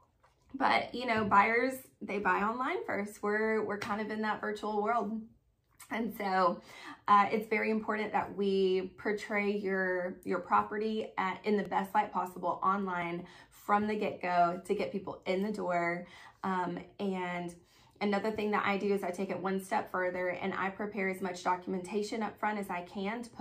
but you know, buyers, they buy online first. We're, we're kind of in that virtual world. And so uh, it's very important that we portray your your property at, in the best light possible online from the get-go to get people in the door. Um, and Another thing that I do is I take it one step further and I prepare as much documentation up front as I can to put